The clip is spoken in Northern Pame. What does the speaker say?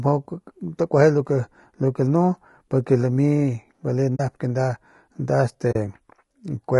takuajay lu ke lanuu porque lami bale nep ke nda nda este kue